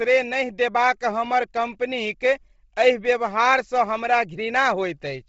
श्रेय नहि देबाक हमर कम्पनीक एहि व्यवहारसँ हमरा घृणा होइत अछि।